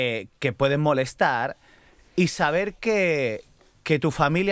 que, pueden molestar y saber que, que tu familia